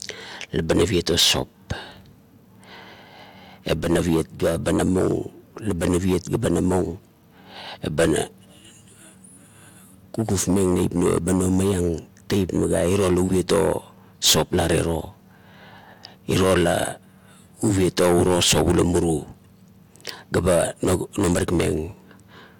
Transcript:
Labo naviet o sop, eba naviet ga ba namung, laba naviet ga ba namung, eba kufkufieng neip nuo, eba nomaiam tiep ga ba mega, iro la oviet o sop garero iro la uviet o sop ula muru, ga ba nomarikmeng,